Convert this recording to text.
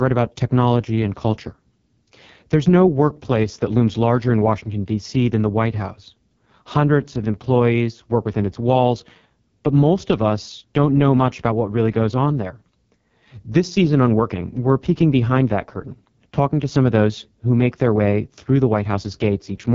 write about technology and culture. There's no workplace that looms larger in Washington, D.C. than the White House. Hundreds of employees work within its walls, but most of us don't know much about what really goes on there. This season on Working, we're peeking behind that curtain, talking to some of those who make their way through the White House's gates each